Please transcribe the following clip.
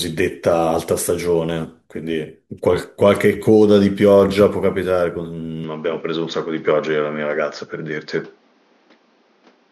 cosiddetta alta stagione. Quindi qual- qualche coda di pioggia può capitare. con- Abbiamo preso un sacco di pioggia io e la mia ragazza, per dirti.